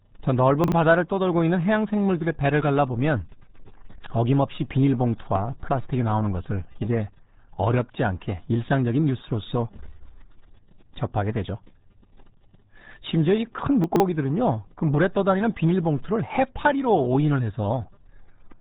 저 넓은 바다를 떠돌고 있는 해양 생물들의 배를 갈라보면 어김없이 비닐봉투와 플라스틱이 나오는 것을 이제 어렵지 않게 일상적인 뉴스로서 접하게 되죠. 심지어 이 큰 물고기들은요, 그 물에 떠다니는 비닐봉투를 해파리로 오인을 해서